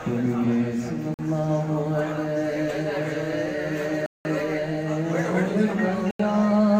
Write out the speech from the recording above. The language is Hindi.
अलैहि